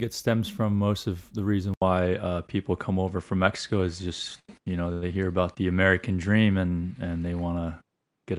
it stems from most of the reason why uh, people come over from Mexico is just you know they hear about the American dream and and they want to get a taste